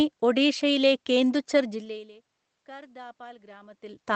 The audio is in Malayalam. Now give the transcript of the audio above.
ഒഡീഷയിലെ കേന്ദുഛർ ജില്ലയിലെ കർ ദാപാൽ ഗ്രാമത്തിൽ